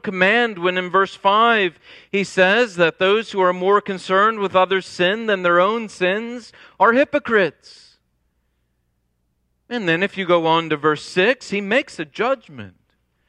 command when in verse 5 he says that those who are more concerned with others' sin than their own sins are hypocrites. And then if you go on to verse 6, he makes a judgment.